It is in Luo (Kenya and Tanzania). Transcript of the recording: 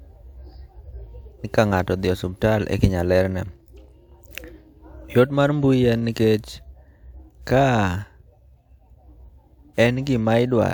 Ni ka ng'ato odhi e osuptal e kinya lerne. Yot mar mbui en nikech ka en gima idwa